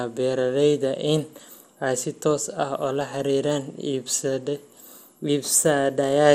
beeraleyda in ay si toos ah ula xiriiraan iibsadayaasha,